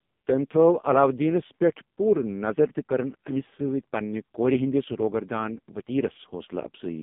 تٔمۍ تھٲو علاوالدینس پٮ۪ٹھ پوٗرٕ نظر تہٕ کٔرٕن امِس سۭتۍ پنٛنہٕ کورِ ہنٛدس روغردان وتیرس حوصلہٕ اَفزٲیی۔